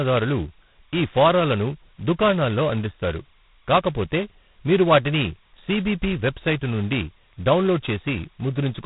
దుకాణదారులు ఈ ఫారాలను దుకాణాల్లో అందిస్తారు, కాకపోతే, మీరు వాటిని సిబిపి వెబ్ సైట్ నుండి డౌన్లోడ్ చేసి ముద్రించుకోవచ్చు